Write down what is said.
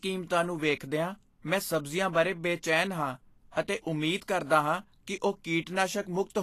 ਕੀਮਤਾਂ ਨੂੰ ਵੇਖਦਿਆਂ, ਮੈਂ ਸਬਜ਼ੀਆਂ ਬਾਰੇ ਬੇਚੈਨ ਹਾਂ ਅਤੇ ਉਮੀਦ ਕਰਦਾ ਹਾਂ ਕਿ ਉਹ ਕੀਟਨਾਸ਼ਕ ਮੁਕਤ